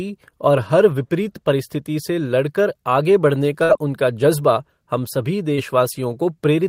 और हर विपरीत परिस्थिति से लड़कर आगे बढ़ने का उनका जज़्बा हम सभी देशवासियों को प्रेरित